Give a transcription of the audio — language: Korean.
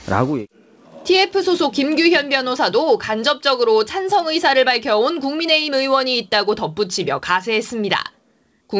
얘기합니다. TF 소속 김규현 변호사도 간접적으로 찬성 의사를 밝혀온 국민의힘 의원이 있다고 덧붙이며 가세했습니다.